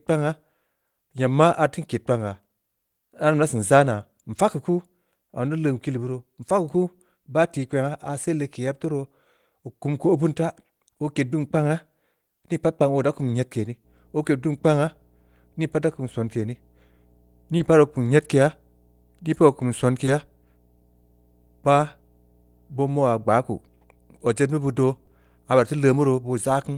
kpangha, nyam maa artin ked kpang ya, am da nda seun zaa naa, nfag geu kuu, zongha nte leun kili beu roo, nfageu kuu, bah tikpengha se leg keu yeb taa roo, oo kum obeun taa, oo ked beun kpangha, nii pat da kum nyedkeya, oo ked beun kpangha, nii pat da kum somke neh, nii pat oo kum nyedkeya. nii pat oo kum sonkeya, bah beu moya gbaku, odjed meu beud doo. aah beuraa beuteu leumu mu reu, boo zaa kunu.